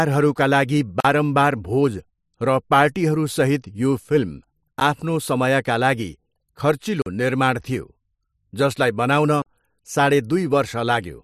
कलाकारहरूका लागि बारम्बार भोज र पार्टीहरूसहित यो फिल्म आफ्नो समयका लागि खर्चिलो निर्माण थियो, जसलाई बनाउन साढे दुई वर्ष लाग्यो,